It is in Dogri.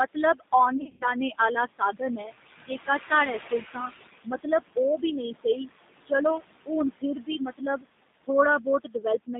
मतलब औने जाने आह्‌ला साधन ऐ जेह्का साढ़ै सिड़कां, मतलब ओह् बी नेईं स्हेई, चलो हून फिर बी मतलब, थोह्ड़ा बहुत डिवैलप्मैंट